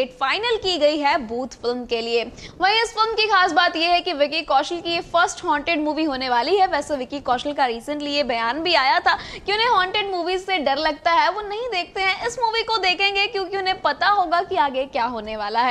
date final की गई है बूथ फिल्म के लिए वहीं इस फिल्म की खास बात यह है कि विकी कौशल की ये फर्स्ट हॉन्टेड मूवी होने वाली है वैसे विकी कौशल का रिसेंटली ये बयान भी आया था कि उन्हें हॉन्टेड मूवीज से डर लगता है वो नहीं देखते हैं इस मूवी को देखेंगे क्योंकि उन्हें पता होगा कि आगे क्या होने वाला